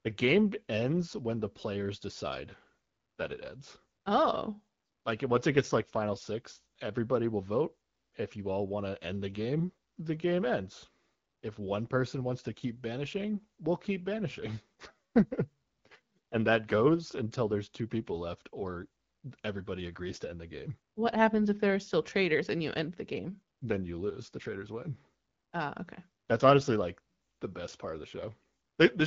the game ends when the players decide that it ends. Oh. Like once it gets like final 6, everybody will vote if you all want to end the game, the game ends. If one person wants to keep banishing, we'll keep banishing. and that goes until there's two people left or everybody agrees to end the game. What happens if there are still traitors and you end the game? Then you lose. The traitors win. Ah, uh, okay. That's honestly like the best part of the show. The